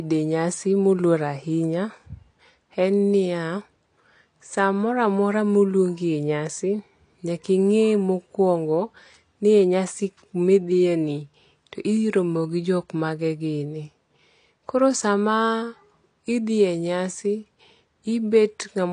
bede e nyasi moluor ahinya en niya, samora mora moluongi e nyasi, nyaka ing'i mokuongo ni e nyasi midhiyeni to idhi romo gi jok mane gini. Koro sama idhi e nyasi, ibet ng'ama